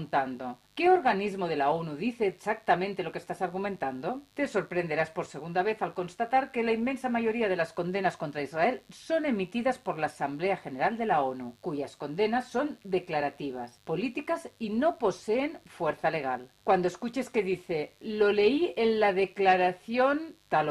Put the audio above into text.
preguntando, ¿qué organismo de la ONU dice exactamente lo que estás argumentando? Te sorprenderás por segunda vez al constatar que la inmensa mayoría de las condenas contra Israel son emitidas por la Asamblea General de la ONU, cuyas condenas son declarativas, políticas y no poseen fuerza legal. Cuando escuches que dice, lo leí en la declaración tal